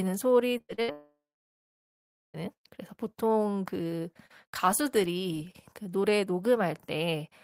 소리들은 되는 그래서 보통 그 가수들이 그 노래 녹음할 때